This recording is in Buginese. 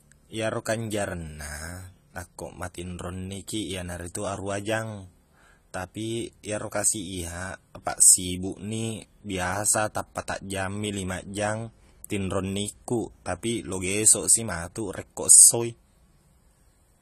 Iyaro kanjarengna nakko matinro ennikiq iyana ritu aruwa jang tapiq iyaro kasiq iyaq apaq sibuqniq biasa tappataq jang mi limaq jang tinro ennikkuq tapi lugesoksi matuq rekkko esso i